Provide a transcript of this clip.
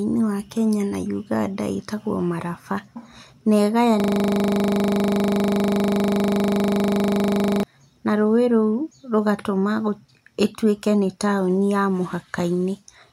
wa Kenya na Uganda ĩtagwo Maraba. Na ĩgayanĩtio Na rũĩ rũu rũgatũma ĩtuĩke nĩ taũni ya mũhaka-inĩ.